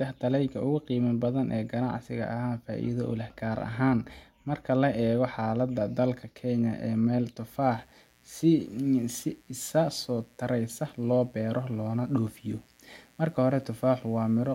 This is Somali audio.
ah dalagyada ugu qiimaha badan ee ganacsi ahaan faa’iido u leh, gaar ahaan marka laga eego xaaladda dalka Kenya oo ah meel tufaaxa si isa soo taraysa loo beero loona dhoofiyo. Marka hore, tufaaxu waa midho